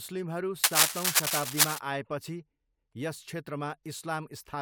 मुस्लिमहरू सातौँ शताब्दीमा आएपछि यस क्षेत्रमा इस्लाम